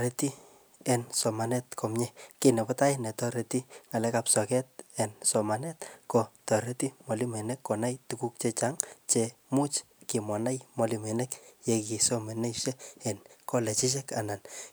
en somanet komie kit nepo tai netoreti ngalek ab soket en somanet kotoreti mwalimuinik konai tuguk chechang cheimuch kimanai mwalimuinik yegisomonishe en kollechishek anan